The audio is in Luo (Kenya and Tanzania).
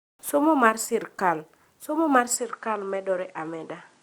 Somo mar Sirkal: Somo mar sirkal medore ameda.